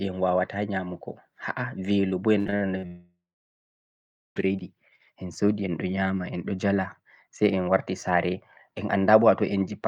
en waawaata ƴa'mugo, ha a bee'lo bo en ɗo nana bredi en soodi en ɗo ƴama en ɗo jala say en warti saare en annda bo ha to en jippata